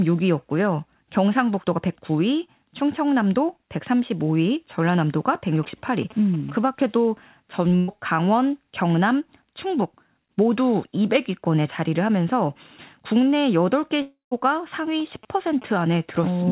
66위였고요. 경상북도가 109위, 충청남도 135위, 전라남도가 168위. 음. 그 밖에도 전북, 강원, 경남, 충북 모두 200위권에 자리를 하면서 국내 8개 시도가 상위 10% 안에 들었습니다.